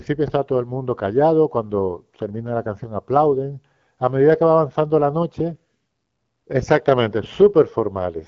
principio está todo el mundo callado, cuando termina la canción aplauden. A medida que va avanzando la noche, Exactamente, súper formales,